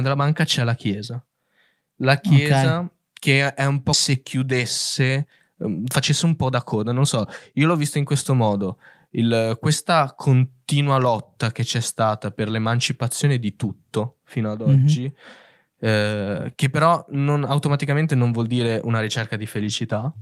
della banca c'è la chiesa. La chiesa okay. che è un po' se chiudesse Ehm, facesse un po' da coda, non so, io l'ho visto in questo modo, il, questa continua lotta che c'è stata per l'emancipazione di tutto fino ad mm-hmm. oggi, eh, che però non, automaticamente non vuol dire una ricerca di felicità,